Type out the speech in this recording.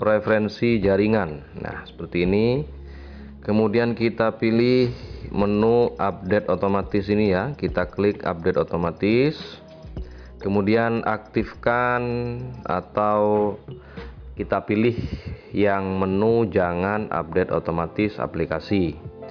preferensi jaringan nah seperti ini kemudian kita pilih menu update otomatis ini ya kita klik update otomatis kemudian aktifkan atau kita pilih yang menu jangan update otomatis aplikasi